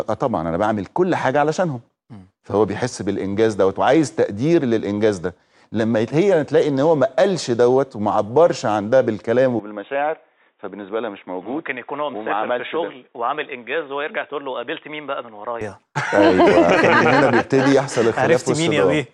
لك اه طبعا انا بعمل كل حاجه علشانهم فهو بيحس بالانجاز دوت وعايز تقدير للانجاز ده لما هي تلاقي ان هو ما قالش دوت وما عبرش عن ده بالكلام وبالمشاعر فبالنسبه لها مش موجود ممكن يكون هو مسافر في شغل ده. وعامل انجاز ويرجع تقول له قابلت مين بقى من ورايا ايوه هنا بيبتدي يحصل الخلاف عرفت مين يا بيه